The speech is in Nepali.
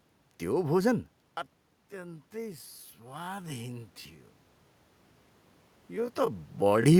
त्यो भोजन अत्यन्तै स्वादहीन थियो। यो त बढी